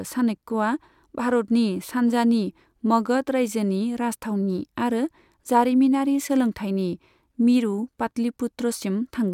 चाणक्यया भारतनि सानजानि मगध रायजोनि राजथावनि आरो जारिमिनारि सोलोंथायनि मिरु पाटलिपुत्र सिम